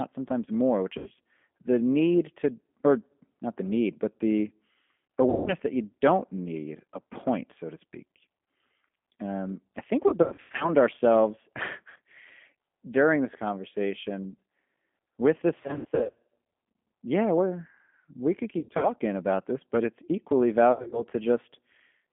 not sometimes more which is the need to or not the need but the awareness that you don't need a point so to speak um, i think we both found ourselves during this conversation with the sense that yeah we're we could keep talking about this, but it's equally valuable to just